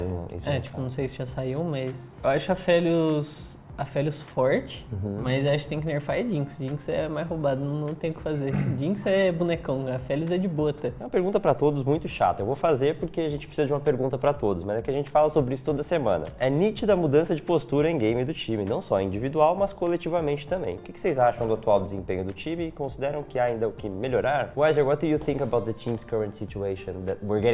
não, isso é tipo, não sei se já saiu, mas... Eu acho a Felius a Felios forte, uhum. mas acho que tem que nerfar a é Jinx. Jinx é mais roubado, não, tem o que fazer. Jinx é bonecão, a Felios é de bota. É uma pergunta para todos muito chata. Eu vou fazer porque a gente precisa de uma pergunta para todos, mas é que a gente fala sobre isso toda semana. É nítida a mudança de postura em game do time, não só individual, mas coletivamente também. O que vocês acham do atual desempenho do time consideram que há ainda o que melhorar? Weiser, what do you think about the team's current situation? That we're getting